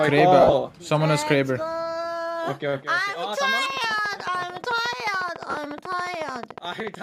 go. Kraber. Someone has Kraber. Okay, okay, okay. I'm oh, tired. I'm tired. I'm tired. Are you